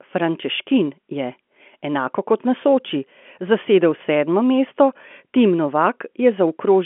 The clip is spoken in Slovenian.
Frančeškin je, enako kot na Soči, zasedel sedmo mesto, Tim Novak je zaokrožil